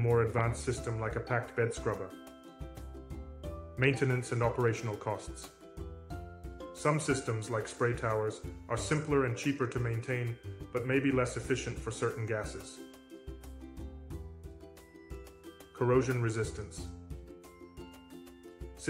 more advanced system like a packed bed scrubber. Maintenance and operational costs. Some systems, like spray towers, are simpler and cheaper to maintain, but may be less efficient for certain gases. Corrosion resistance.